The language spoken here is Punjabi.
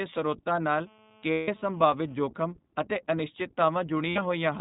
ਸਰੋਤਾਂ ਨਾਲ ਕਿਹੜੇ ਸੰਭਾਵਿਤ ਜੋਖਮ ਅਤੇ ਅਨਿਸ਼ਚਿਤਤਾਵਾਂ ਜੁੜੀਆਂ ਹੋਈਆਂ